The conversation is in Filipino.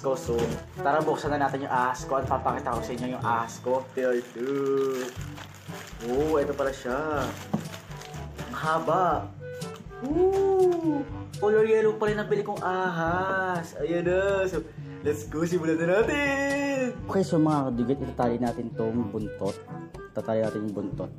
ko so tara buksan na natin yung ahas ko at papakita ko sa inyo yung ahas ko There Oh eto pala siya Ang haba Ooh, color yellow pala yung nabili kong ahas. Ayan na. So, let's go. Simulan na natin. Okay, so mga kadugat, itatali natin tong buntot. Tatali natin yung buntot.